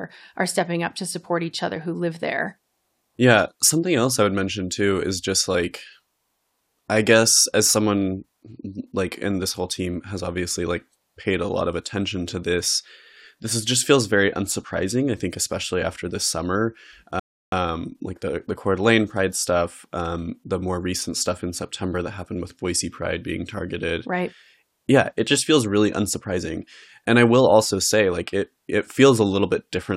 are stepping up to support each other who live there. Yeah, something else I would mention too is just like, I guess as someone like in this whole team has obviously like paid a lot of attention to this this is just feels very unsurprising. I think especially after this summer, um, like the the Coeur d'Alene Pride stuff, um, the more recent stuff in September that happened with Boise Pride being targeted, right? Yeah, it just feels really unsurprising. And I will also say, like it it feels a little bit different